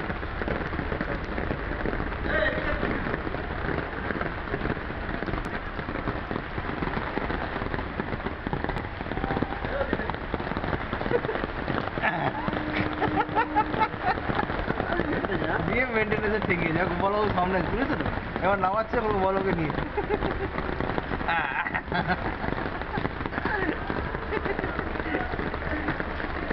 দিয়ে মেনটেনেন্সে ঠিক হয়ে যাক বলো সামনে বুঝেছো তো এবার নামাচ্ছে এখন বলকে নিয়ে